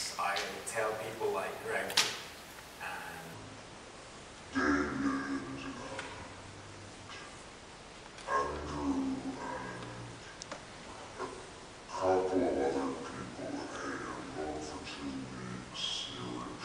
I tell people like Greg and David and Andrew and a couple of other people that, hey, I'm gone for two weeks, you're in